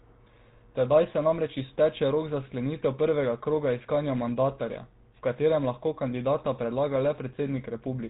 Tedaj se namreč izteče rok za sklenitev prvega kroga iskanja mandatarja, v katerem lahko kandidata predlaga le predsednik republike.